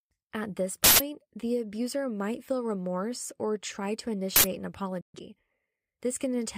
At this point, the abuser might feel remorse or try to initiate an apology. This can entail